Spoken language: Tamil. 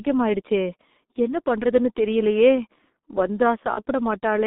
அதிகம் ஆயிடுச்சே என்ன பண்றதுன்னு தெரியலையே வந்தா சாப்பிட மாட்டாளே.